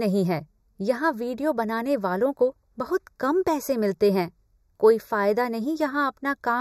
नहीं है। यहाँ वीडियो बनाने वालों को बहुत कम पैसे मिलते हैं। कोई फायदा नहीं यहाँ अपना काम